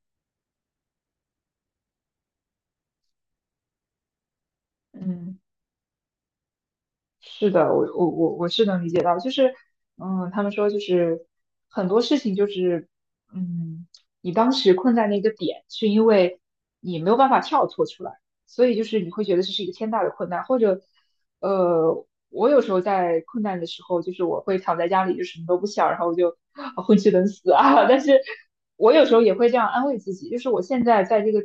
嗯嗯是的，我我我我是能理解到，就是，嗯，他们说就是很多事情就是，嗯，你当时困在那个点，是因为你没有办法跳脱出来，所以就是你会觉得这是一个天大的困难，或者，呃，我有时候在困难的时候，就是我会躺在家里就什么都不想，然后我就啊混吃等 死啊，但是我有时候也会这样安慰自己，就是我现在在这个